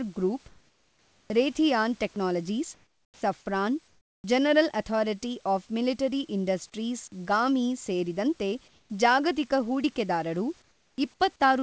group, Raytheon Technologies, Safran, General Authority of Military Industries GAMI ಸೇರಿದಂತೆ ಜಾಗತಿಕ ಹೂಡಿಕೆದಾರರು, ಇಪ್ಪತ್ತಾರು